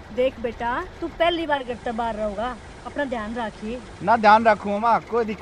देख बेटा तू पहली बार गिरता से बाहर रहोगा अपना ध्यान रखिए ना ध्यान रखू मामा कोई दिक्कत